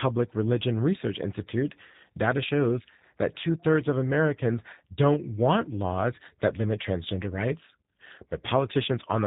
Public Religion Research Institute, data shows that two thirds of Americans don't want laws that limit transgender rights. But politicians on the